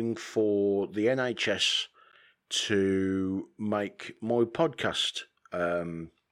for the NHS to make my podcast um,